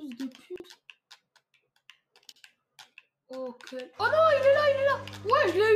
juste des putes Ok. Oh non, il est là, il est là Ouais, je l'ai